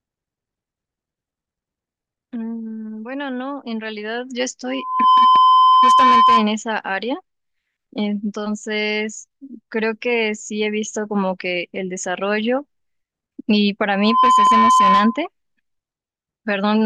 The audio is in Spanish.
Mm, bueno, no, en realidad yo estoy justamente en esa área, entonces creo que sí he visto como que el desarrollo y para mí pues es emocionante. Perdón,